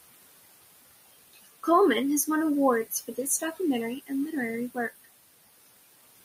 Coleman has won awards for this documentary and literary work.